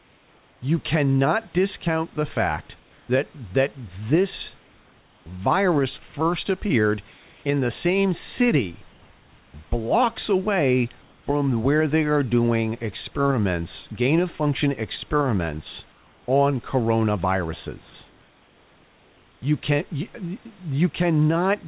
You cannot discount the fact that that this virus first appeared in the same city blocks away from where they are doing experiments, gain of function experiments on coronaviruses. You can you, you cannot